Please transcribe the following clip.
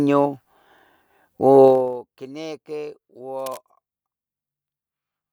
u quinequi,